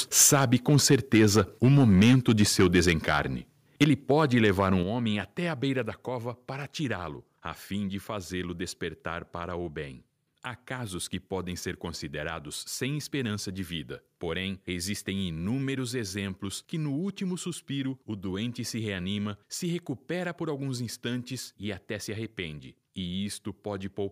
sabe com certeza o momento de seu desencarne. Ele pode levar um homem até a beira da cova para tirá-lo, a fim de fazê-lo despertar para o bem. Há casos que podem ser considerados sem esperança de vida, porém, existem inúmeros exemplos que, no último suspiro, o doente se reanima, se recupera por alguns instantes e até se arrepende, e isto pode